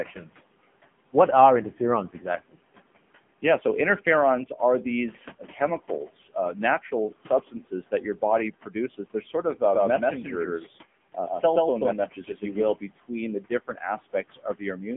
infections. What are interferons exactly? Yeah, so interferons are these uh, chemicals, uh, natural substances that your body produces. They're sort of uh, messengers uh, cell phone messages, if you will, between the different aspects of your immune